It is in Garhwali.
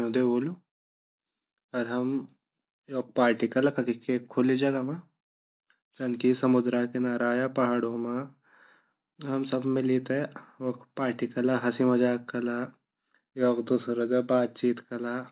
दे वोलु अर हम योक पार्टी कार्ला कखि खुली जगह मा जनकी समुद्रा किनारा या पहाडू मा हम सब मिली ते वख पार्टी कार्ला अर हसी मज़ाक कार्ला योक दूसरा दे बात चीत कार्ला अर